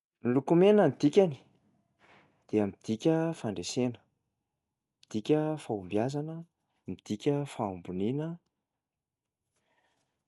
Loko mena ny dikany dia midika fandresena, midika fahombiazana, midika fahamboniana.